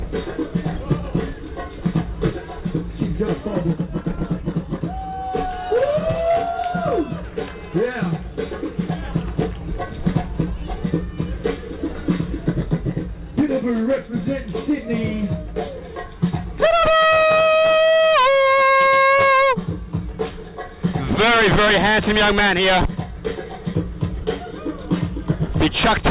This kid's got a problem. Yeah. Very, very handsome young man here. The Chuck